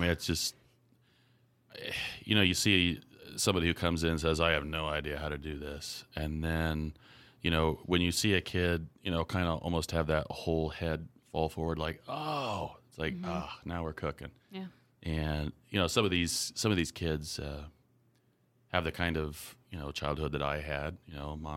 mean, it's just, you know, you see somebody who comes in says, I have no idea how to do this. And then, you know, when you see a kid, you know, kind of almost have that whole head fall forward, like, oh, like, mm-hmm. ah, now we're cooking. Yeah. And you know, some of these some of these kids uh, have the kind of you know childhood that I had. You know, mom,